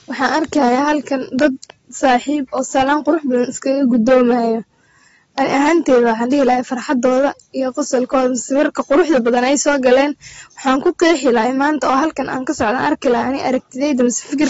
Wxan arkihaya halkan dad saxip oo salan badan iskaga gudaman ani ahanteyda wxa dihi laha farxadoda iyo qosolkoda mise sawirka quruxda badan aysogalen wxan ku qexi laha manta oo halkan an kasocda an arki laha ani aragtideyda mise